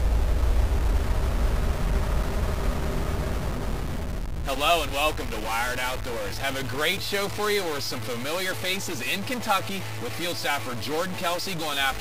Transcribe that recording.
Hello and welcome to Wired Outdoors. Have a great show for you. We're some familiar faces in Kentucky with field staffer Jordan Kelsey going after